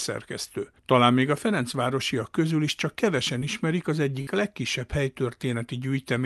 szerkesztő. Talán még a Ferencvárosiak közül is csak kevesen ismerik az egyik legkisebb helytörténeti gyűjteményt,